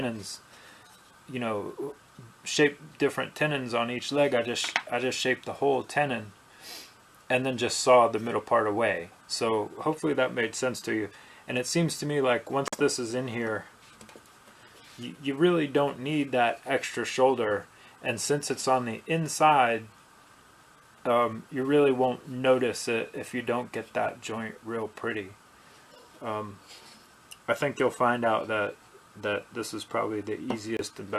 tenons, you know, shape different tenons on each leg, I just, I just shaped the whole tenon and then just saw the middle part away. So hopefully that made sense to you. And it seems to me like once this is in here, you, you really don't need that extra shoulder. And since it's on the inside, um, you really won't notice it if you don't get that joint real pretty. Um, I think you'll find out that that this is probably the easiest and